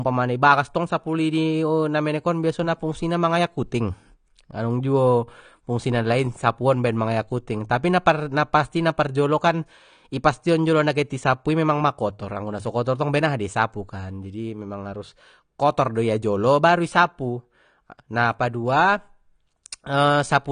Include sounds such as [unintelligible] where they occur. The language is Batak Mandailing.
umpamana i bagas tong sapu lidi [hesitation] na menek on biasona fungsina mangayak uting adong juo fungsi na nalain sapuon baen mangayak uting tapi [unintelligible] na pastina naparjolokan i pastion jolo na get i sapui memang ma kotor, anggo naso kotor tong baen aha dei i sapu kan jadi memang harus kotor do ia jolo baru i sapu na padua [noise]